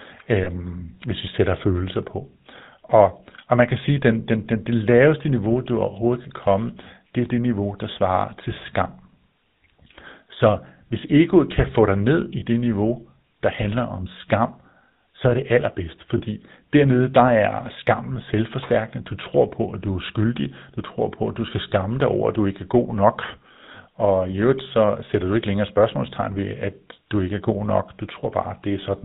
øhm, hvis vi sætter følelser på. Og, og man kan sige, at den, den, den, det laveste niveau, du overhovedet kan komme, det er det niveau, der svarer til skam. Så hvis egoet kan få dig ned i det niveau, der handler om skam, så er det allerbedst, fordi dernede, der er skammen selvforstærkende. Du tror på, at du er skyldig. Du tror på, at du skal skamme dig over, at du ikke er god nok. Og i øvrigt så sætter du ikke længere spørgsmålstegn ved, at du ikke er god nok. Du tror bare, at det er sådan,